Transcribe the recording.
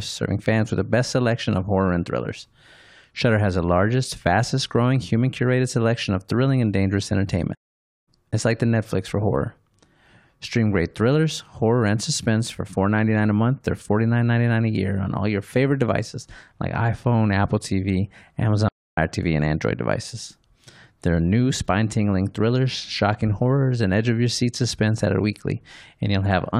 serving fans with the best selection of horror and thrillers. Shudder has the largest, fastest growing human curated selection of thrilling and dangerous entertainment. It's like the Netflix for horror. Stream great thrillers, horror, and suspense for $4.99 a month or $49.99 a year on all your favorite devices like iPhone, Apple TV, Amazon Fire TV, and Android devices. There are new spine tingling thrillers, shocking horrors, and edge of your seat suspense added weekly, and you'll have